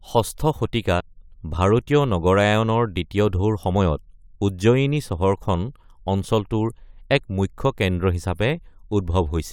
৬ শতিকাত ভাৰতীয় নগৰায়নৰ দ্বিতীয় ঢৌৰ সময়ত উজ্জয়িনী চহৰখন অঞ্চলটোৰ এক মুখ্য কেন্দ্ৰ হিচাপে উদ্ভৱ হৈছিল।